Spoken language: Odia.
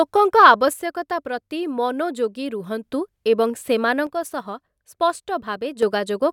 ଲୋକଙ୍କ ଆବଶ୍ୟକତା ପ୍ରତି ମନୋଯୋଗୀ ରୁହନ୍ତୁ ଏବଂ ସେମାନଙ୍କ ସହ ସ୍ପଷ୍ଟ ଭାବେ ଯୋଗାଯୋଗ